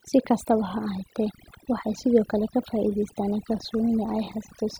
Si kastaba ha ahaatee, waxay sidoo kale ka faa'iidaystaan ​​kalsoonida ay haystaan ​​si